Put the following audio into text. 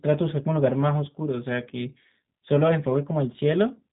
trato de usar como un lugar más oscuro, o sea, que solo enfoque como el cielo,